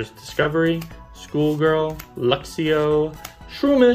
Discovery, Schoolgirl, Luxio, Shroomish.